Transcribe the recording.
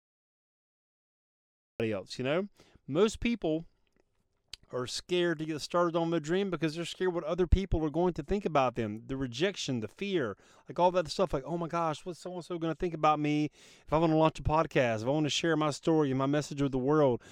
anybody else, you know? Most people are scared to get started on their dream because they're scared what other people are going to think about them the rejection the fear like all that stuff like oh my gosh what's so and so going to think about me if i want to launch a podcast if i want to share my story and my message with the world